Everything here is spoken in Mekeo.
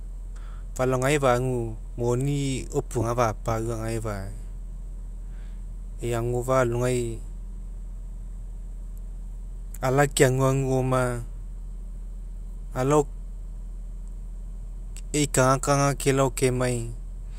falao gae fagu moni opuaga fapa'au gae fagu. E'i agofa'a ala keaguagy on aalao e'i kagakaga kelao kemai